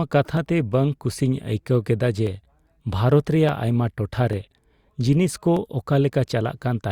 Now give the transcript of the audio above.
ᱠᱟᱛᱷᱟᱛᱮ ᱵᱟᱝ ᱠᱩᱥᱤᱧ ᱟᱹᱭᱠᱟᱹᱣ ᱠᱮᱫᱟ ᱡᱮ ᱵᱷᱟᱨᱚᱛ ᱨᱮᱭᱟᱜ ᱟᱭᱢᱟ ᱴᱚᱴᱷᱟ ᱨᱮ ᱡᱤᱱᱤᱥ ᱠᱚ ᱚᱠᱟ ᱞᱮᱠᱟ ᱪᱟᱞᱟᱜ ᱠᱟᱱ